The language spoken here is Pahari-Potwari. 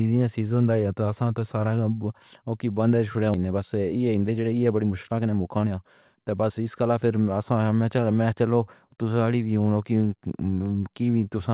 سیزن والے سارے اوکے بند چھوڑے، ہن بس۔ ایہہ وڈی مشکل نال کھانا بس۔ اِس کلا پھر میں چلو۔ میں چلو تُوں سہݨی وی ہو جو